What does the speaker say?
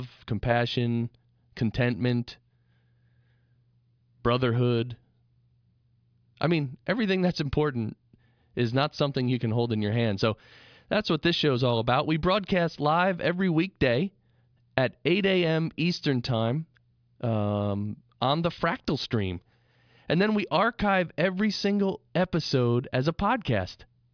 compassion, contentment, brotherhood. I mean, everything that's important is not something you can hold in your hand. So that's what this show is all about. We broadcast live every weekday at 8 a.m. Eastern Time um, on the Fractal Stream. And then we archive every single episode as a podcast